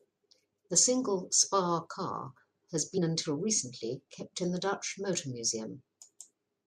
The single Spa car has been until recently kept in the Dutch Motor Museum.